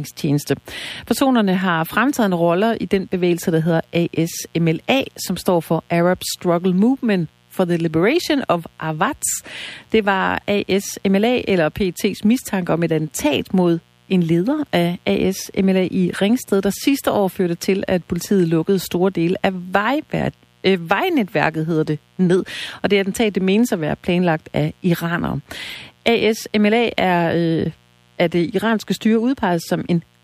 efterretningstjeneste. Personerne har fremtrædende roller i den bevægelse, der hedder ASMLA, som står for Arab Struggle Movement for the Liberation of Awads. Det var ASMLA eller PET's mistanke om et attentat mod en leder af ASMLA i Ringsted, der sidste år førte til, at politiet lukkede store dele af vejværd øh, vejnetværket, hedder det, ned. Og det attentat, det menes at være planlagt af iranere. ASMLA er øh, er det iranske styre udpeget som en